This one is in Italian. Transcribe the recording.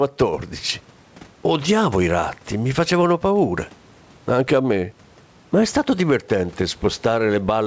quattordici. Odiavo i ratti, mi facevano paura. Anche a me. Ma è stato divertente spostare le balle